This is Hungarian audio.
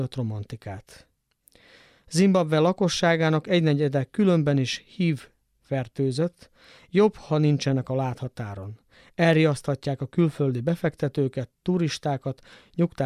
romantikát. Zimbabwe lakosságának egynegyedek különben is hív fertőzött, jobb, ha nincsenek a láthatáron. Elriasztatják a külföldi befektetőket, turistákat,